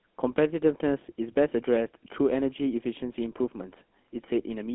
competitiveness is best addressed through energy efficiency improvement it said in a